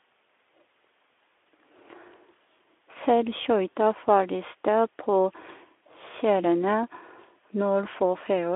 Seilskøyta forliste på skjærene nord for Feøy.